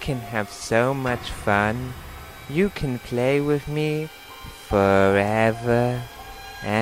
can have so much fun. You can play with me forever